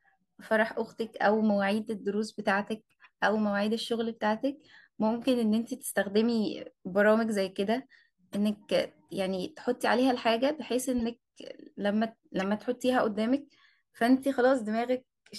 فرح أختك أو مواعيد الدروس بتاعتك أو مواعيد الشغل بتاعتك ممكن إن انت تستخدمي برامج زي كده إنك يعني تحطي عليها الحاجة بحيث إنك لما لما تحطيها قدامك فانت خلاص دماغك